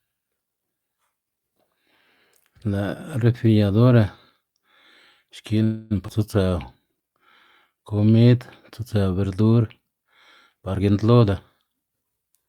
Lë' refriadora xki'n tsutsëw komid, tsutsëw berdur par gi'ntloda.